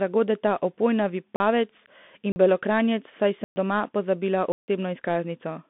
zagodeta opojna vipavec in belokranjec, saj doma pozabila osebno izkaznico.